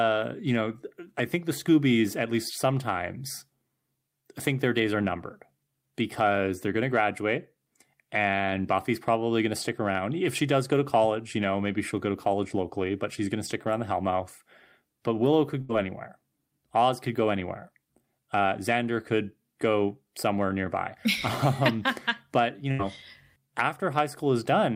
a, you know, I think the Scoobies at least sometimes think their days are numbered because they're going to graduate and Buffy's probably going to stick around. If she does go to college, you know, maybe she'll go to college locally, but she's going to stick around the Hellmouth. But Willow could go anywhere. Oz could go anywhere. Uh, Xander could go somewhere nearby. Um, but, you know, after high school is done,